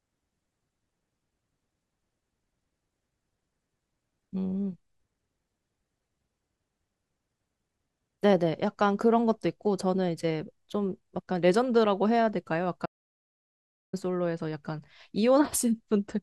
음. 네네. 약간 그런 것도 있고 저는 이제 좀 약간 레전드라고 해야 될까요? 약간 솔로에서 약간 이혼하신 분들